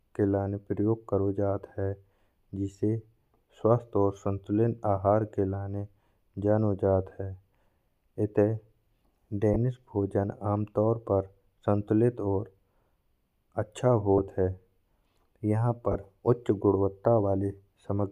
के लाने प्रयोग करो जात है। जिससे स्वास्थ्य और संतुलित आहार के लाने जनो जात है एतह डेनीस भोजन आमतौर पर संतुलित और अच्छा होत है। यहाँ पर उच्च गुणवत्ता वाले सामग्री